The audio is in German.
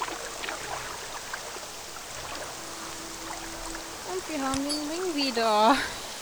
Und wir haben den Ring wieder.